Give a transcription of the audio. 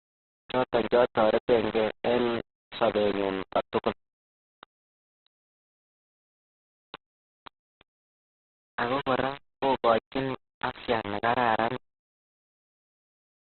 choton cho toretegee en sobenyun kotugul. Ako koraa kogochin afya nekararan